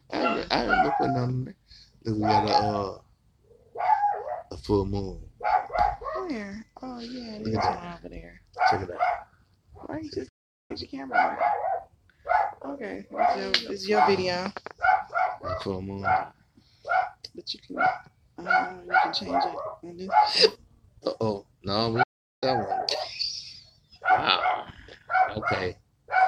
there. I, I remember putting on there. Look, we got a uh, a full moon. Where? Oh yeah, Look at one over there. Check it out. Why you just change the camera? Around? Okay, it's your, it's your video. The full moon. But you can, uh, you can change it uh oh. No, we that one. Wow. Okay.